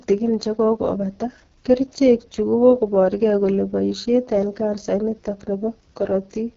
tutigin chekokobata, kerichek chu kokoborge kole boisei en kansa initok nebo korortik